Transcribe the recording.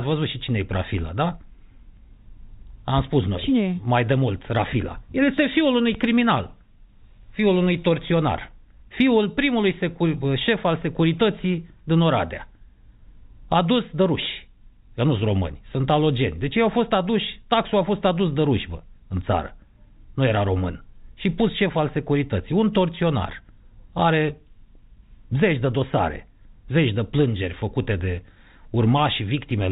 văzut și cine e prafila, da? Am spus noi. Cine Mai de mult, Rafila. El este fiul unui criminal, fiul unui torționar, fiul primului secur- șef al securității din Oradea. dus de ruși. Că nu sunt români, sunt alogeni. Deci ei au fost aduși, taxul a fost adus de rușbă în țară. Nu era român. Și pus șef al securității, un torționar. Are zeci de dosare, zeci de plângeri făcute de urmașii victimelor,